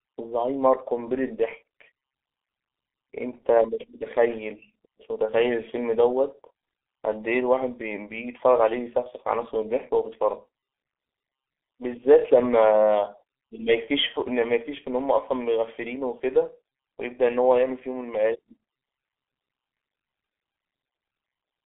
الزهايمر قنبله ضحك انت مش متخيل مش متخيل الفيلم دوت قد ايه الواحد بي- بيجي يتفرج عليه يسخسخ على نفسه من الضحك وهو بيتفرج بالذات لما لما يكتشف لما يكتشف ان هم اصلا مغفلين وكده ويبدأ ان هو يعمل فيهم المقالب